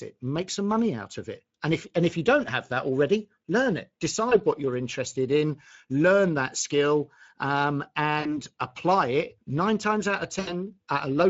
it, make some money out of it. And if and if you don't have that already, learn it. Decide what you're interested in, learn that skill, um, and apply it. Nine times out of ten, at a